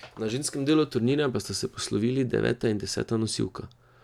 Na ženskem delu turnirja pa sta se poslovili deveta in deseta nosilka.